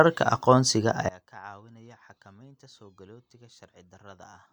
Kaadhadhka aqoonsiga ayaa kaa caawinaya xakamaynta soogalootiga sharci-darrada ah.